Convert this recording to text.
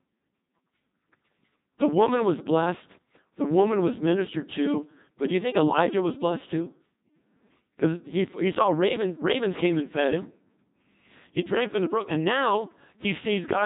the woman was blessed, the woman was ministered to, but do you think Elijah was blessed too? Because he, he saw raven, ravens came and fed him. He drank from the brook, and now he sees God